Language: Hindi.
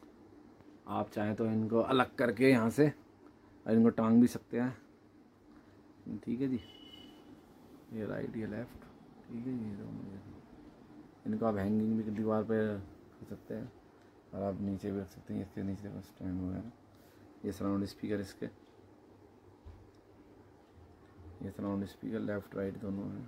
आप चाहें तो इनको अलग करके यहाँ से और इनको टांग भी सकते हैं ठीक है जी ये राइट ये लेफ्ट ठीक है जी दोनों इनको आप हैंगिंग भी दीवार पर कर सकते हैं और आप नीचे भी रख सकते हैं इसके नीचे स्टैंड वगैरह ये सराउंड स्पीकर इसके ये सराउंड स्पीकर लेफ़्ट राइट दोनों हैं